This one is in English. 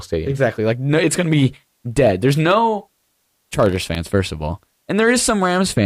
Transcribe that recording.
stadium. Exactly. Like, no, it's going to be dead. There's no Chargers fans, first of all. And there is some Rams